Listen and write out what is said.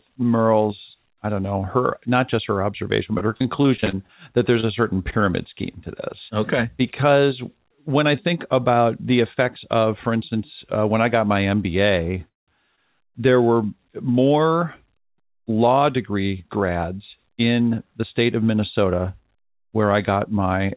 Merle's. I don't know her, not just her observation, but her conclusion that there's a certain pyramid scheme to this. Okay, because when I think about the effects of, for instance, uh, when I got my MBA, there were more law degree grads in the state of Minnesota where I got my